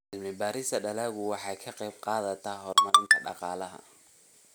Cilmi-baarista dalaggu waxay ka qaybqaadataa horumarinta dhaqaalaha.